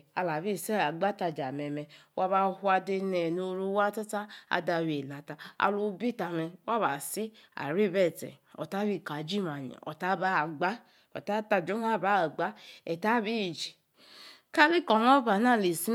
alabi si agba-ataje ameme’ wa ba fua dei noru wa cha cha afua dei awi yeila ta waba asi ari- bi etse. Ota bi koor aji manyi ota ba agba. ita biji. Kali ikohobo ana alisi